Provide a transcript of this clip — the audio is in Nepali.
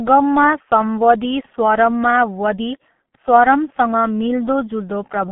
रागम्‌मा सम्वदी स्वरम्‌मा वदि स्वरमसँग मिल्दोजुल्दो